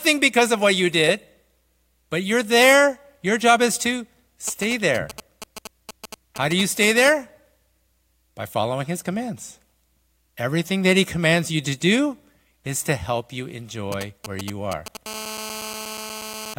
because of what you did, but you're there. Your job is to stay there. How do you stay there? By following his commands. Everything that he commands you to do, is to help you enjoy where you are.